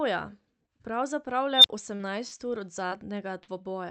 ja pravzaprav osemnajst ur od zadnjega dvoboja.